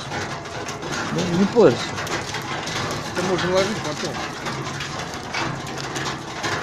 Ну, не порься. Это можно ложить потом.